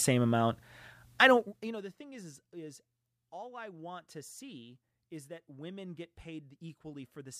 same amount. I don't, you know, the thing is, is, is all I want to see is that women get paid equally for the